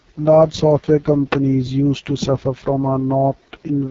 Large software companies used to suffer from a not invented